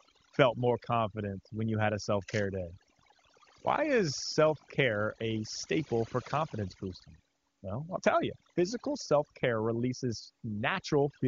felt more confident when you had a self care day? Why is self care a staple for confidence boosting? Well, I'll tell you. Physical self care releases natural feel